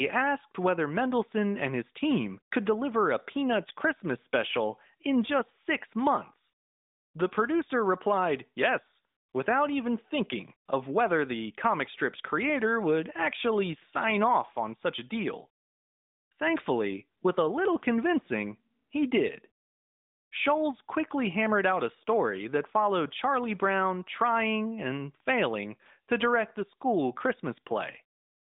asked whether Mendelson and his team could deliver a Peanuts Christmas special in just six months. The producer replied, yes, without even thinking of whether the comic strip's creator would actually sign off on such a deal. Thankfully, with a little convincing, he did. Schulz quickly hammered out a story that followed Charlie Brown trying and failing to direct the school Christmas play.